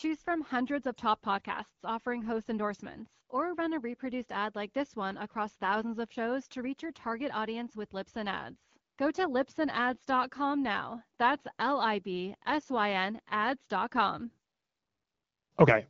Choose from hundreds of top podcasts offering host endorsements, or run a reproduced ad like this one across thousands of shows to reach your target audience with Libsyn Ads. Go to libsynads.com now. That's L I B S Y N ads.com. Okay,